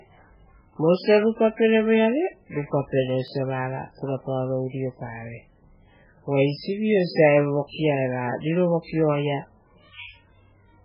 vosa rupaperevoeare ra rupapere osia vara purapaoro uriopave, uva eisivi osia evo vokia eva, riro voki oaia